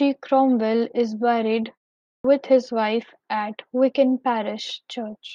Cromwell is buried with his wife at Wicken parish church.